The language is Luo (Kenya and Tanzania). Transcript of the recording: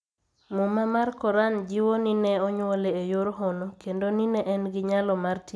Muma mar Koran jiwo ni ne onyuole e yor hono kendo ni ne en gi nyalo mar